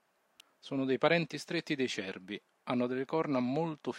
Sono dei parenti stretti dei cervi hanno delle corna molto